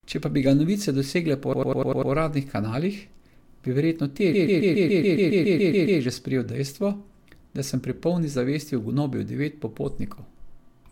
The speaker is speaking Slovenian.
Če pa bi ga novice dosegle po uradnih kanalih, bi verjetno teže sprejel dejstvo, da sem pri polni zavesti ugonobil devet popotnikov.